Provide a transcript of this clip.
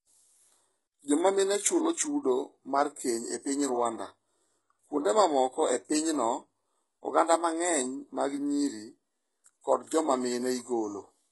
Joma mine chulo chudo mar keny e piny Rwanda Kuonde mamoko e piny no, oganda mang'eny mag nyiri kod joma mine igolo.